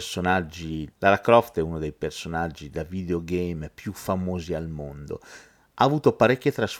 personaggi, Lara Croft è uno dei personaggi da videogame più famosi al mondo. Ha avuto parecchie